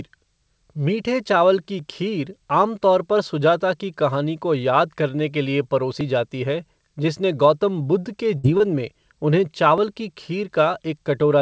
मीठे चावल की खीर आमतौर पर सुजाता की कहानी को याद करने के लिए परोसी जाती है, जिसने गौतम बुद्ध के जीवन में, उन्हें चावल की खीर का एक कटोरा